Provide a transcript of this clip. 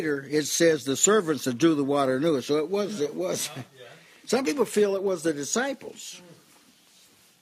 later it says the servants that drew the water knew it. So it was it was. Some people feel it was the disciples.